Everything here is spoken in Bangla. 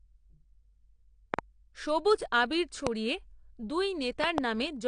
সবুজ আবির ছড়িয়ে দুই নেতার নামে